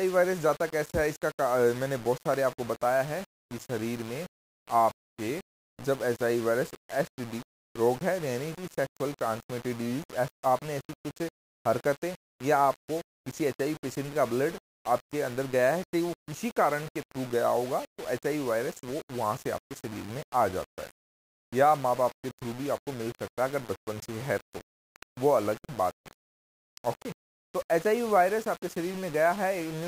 virus जाता कैसा है इसका मैंने बहुत सारे आपको बताया है कि शरीर में आपके जब एच वायरस एस रोग है यानी कि सेक्सुअल ट्रांसमिटेड डिजीज आपने ऐसी कुछ हरकतें या आपको किसी एच पेशेंट का ब्लड आपके अंदर गया है चाहे वो किसी कारण के थ्रू गया होगा तो एच वायरस वो वहाँ से आपके शरीर में आ जाता है या माँ बाप के थ्रू भी आपको मिल सकता है अगर बचपन से है तो वो अलग बात है ओके तो एच वायरस आपके शरीर में गया है इम्यूनिटी